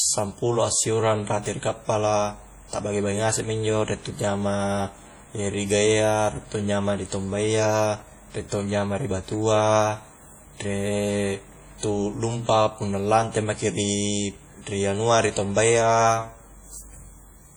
sampulo a siuarang rate ri kappala, ta' bage-bage ngasek minjo riek tu jama ri gae a riek to anjama ri tombayya riek to anjama ri batua, riek tu lumpa punna lante maki ri-ri anua ri tombayya